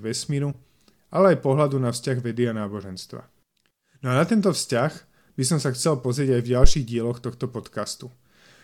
vesmíru, ale aj pohľadu na vzťah vedy a náboženstva. No a na tento vzťah by som sa chcel pozrieť aj v ďalších dieloch tohto podcastu.